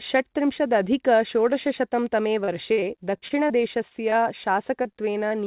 षट्त्रिंशदधिक षोडशशतं तमे वर्षे दक्षिणदेशस्य शासकत्वेन